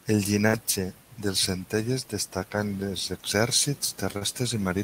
El llinatge dels Centelles destacà en els exèrcits terrestres i